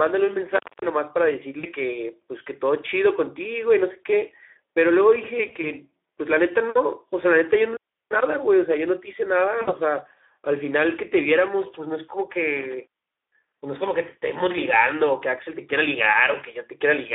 mándale un mensaje nomás para decirle que pues que todo chido contigo y no sé qué. Pero luego dije que pues la neta no, o sea, la neta yo nada, güey, o sea, yo no te hice nada, sea, al final que te viéramos pues no es como que pues, No es como que te estemos ligando, o que Axel te quiera ligar, o que yo te quiera ligar,